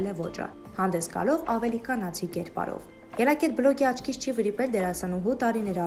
է ոճը, հանդես գալով ավելի կանացի կերպարով։ Գերակետ բլոգի աչքից չի վրիպել դերասանուհու տարիներ